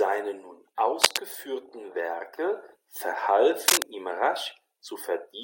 Seine nun ausgeführten Werke verhalfen ihm rasch zu verdienter